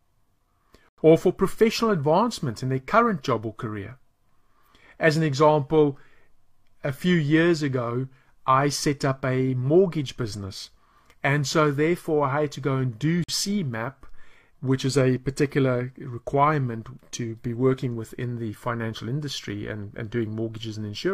or for professional advancement in their current job or career. As an example, a few years ago, I set up a mortgage business and so therefore I had to go and do CeMAP, which is a particular requirement to be working within the financial industry and, and doing mortgages and